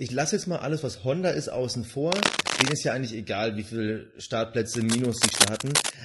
ich lasse jetzt mal alles, was Honda ist, außen vor. Denen ist ja eigentlich egal, wie viele Startplätze minus sie starten.